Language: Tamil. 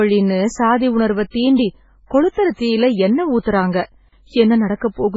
பேர்வழினு சாதி உணர்வ தீண்டி கொளுத்தற தீல எண்ண ஊத்தறாங்க! என்ன நடக்கப்போகுதோ